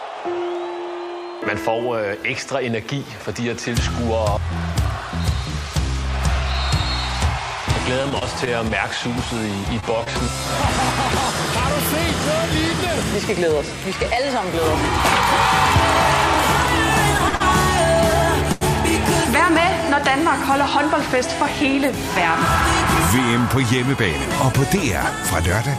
Man får øh, ekstra energi for de her tilskuere. Jeg glæder mig også til at mærke suset i, i boksen. Har du set noget Vi skal glæde os. Vi skal alle sammen glæde os. Vær med, når Danmark holder håndboldfest for hele verden. EM på hjemmebane. Og på DR fra lørdag